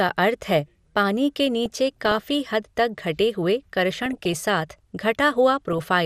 का अर्थ है पानी के नीचे काफ़ी हद तक घटे हुए कर्षण के साथ घटा हुआ प्रोफाइल।